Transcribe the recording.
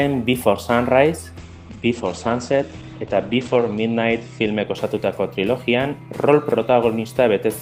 Before Sunrise Before Sunset eta Before Midnight filmek osatutako trilogian rol protagonista bete